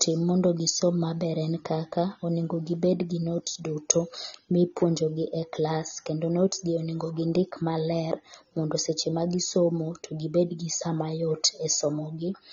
otim mondo gisom maber en kaka onego gibed gi notes duto mipuonjo gi e klas kendo notes gi onego gindik maler mondo ka gisomo to gibed gi samayot e somogi.